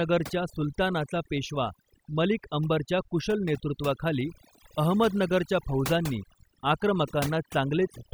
सुलतानाचा पेशवा मलिक अंबरच्या कुशल नेतृत्वाखाली अहमदनगरच्या फौजांनी आक्रमकांना चांगलेच